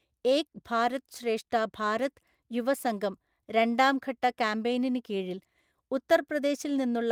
ഏക് ഭാരത് ശ്രേഷ്ഠ ഭാരത് യുവസംഗം രണ്ടാം ഘട്ട കാമ്പെയ്നിന് കീഴിൽ ഉത്തർപ്രദേശിൽ നിന്നുള്ള